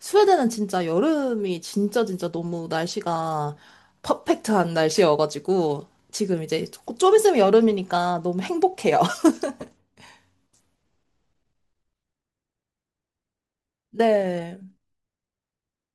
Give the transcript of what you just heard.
스웨덴은 진짜 여름이 진짜 진짜 너무 날씨가 퍼펙트한 날씨여가지고 지금 이제 조- 좀 있으면 여름이니까 너무 행복해요. 네.